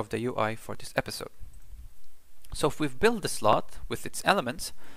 of the UI for this episode. So if we've built the slot with its elements,